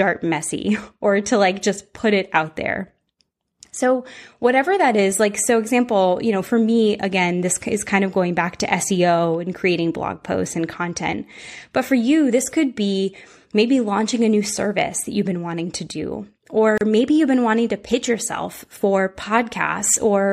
messy or to like just put it out there. So, whatever that is, like, so example, you know, for me, again, this is kind of going back to SEO and creating blog posts and content. But for you, this could be maybe launching a new service that you've been wanting to do. Or maybe you've been wanting to pitch yourself for podcasts or